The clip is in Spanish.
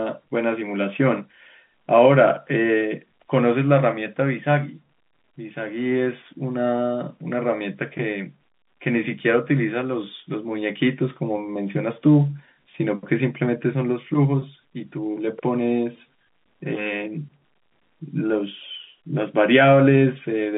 una buena simulación. Ahora, eh, ¿conoces la herramienta Visagi? Visagi es una, una herramienta que, que ni siquiera utiliza los, los muñequitos, como mencionas tú, sino que simplemente son los flujos y tú le pones eh, los, las variables, eh,